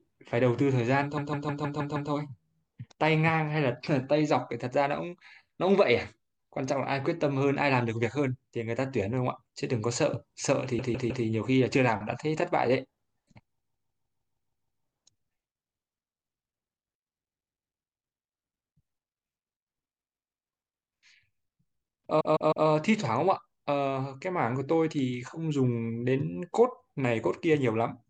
phải đầu tư thời gian thôi. Tay ngang hay là tay dọc thì thật ra nó cũng nó cũng vậy à. Quan trọng là ai quyết tâm hơn, ai làm được việc hơn thì người ta tuyển thôi không ạ? Chứ đừng có sợ, sợ thì nhiều khi là chưa làm đã thấy thất bại đấy. Ờ, thi thoảng không ạ? Ờ, cái mảng của tôi thì không dùng đến code này code kia nhiều lắm.